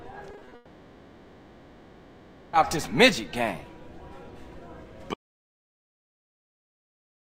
out this midget game. But